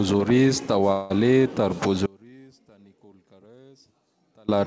Helmatozorus, tawahalais, tarborus,